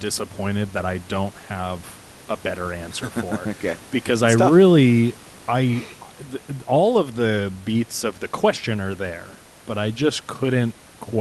disappointed that I don't have a better answer for. okay, because I really I th- all of the beats of the question are there, but I just couldn't quite